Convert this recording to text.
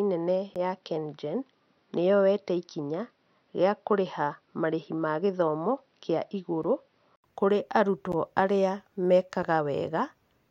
nene ya KenGen, nĩyoyete ikinya rĩa kũrĩha marĩhi ma gĩthomo kĩa igũrũ, kũrĩ arutwo arĩa mekaga wega,